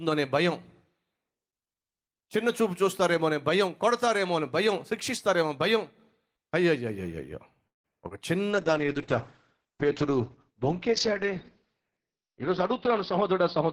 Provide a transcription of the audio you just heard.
భయం చిన్న చూపు చూస్తారేమో అనే భయం కొడతారేమో అనే భయం శిక్షిస్తారేమో భయం అయ్యో అయ్యో ఒక చిన్న దాని ఎదుట పేతురు బొంకేశాడే ఈరోజు అడుగుతున్నాను సహోదరుడు సహోదరి